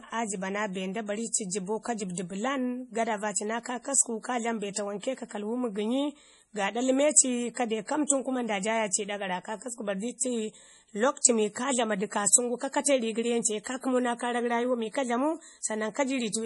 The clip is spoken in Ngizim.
a jiba naa be nda bari ci, jibau ka jib du bəlam gadaava ci naa kakasku. Ka dlama be tauranke ka kalwi məgənyi gaaɗa ləme ci, ka de ka mətun nda jaaya ii ɗa gara. Kaakasa bari di ci lakutu mi kaa dlama du kaasən gu, ka kate ri gəri nən ciye kaa kəmu naa kaarak rayuwa mi ka dlamu, sannan kaji ritiwu